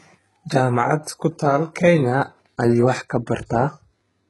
Jaamacad ku taal Kenya ayuu wax ka bartaa